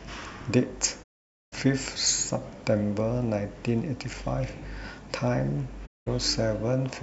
Date Fifth September nineteen eighty five Time Zero seven